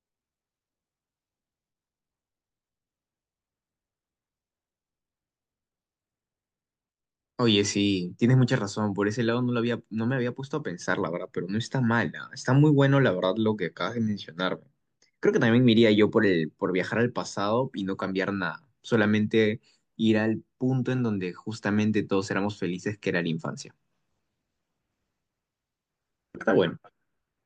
Oye, sí, tienes mucha razón. Por ese lado no lo había, no me había puesto a pensar, la verdad, pero no está mala. Está muy bueno, la verdad, lo que acabas de mencionarme. Creo que también me iría yo por el, por viajar al pasado y no cambiar nada. Solamente ir al punto en donde justamente todos éramos felices, que era la infancia. Está bueno.